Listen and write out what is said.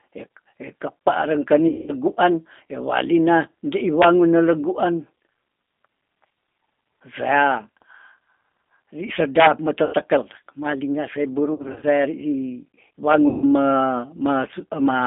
ek- ekepareng kenileguan ewalina deih wangu neleguan, seah li sedap metetekel madingase burung reseri ih wangunume- me su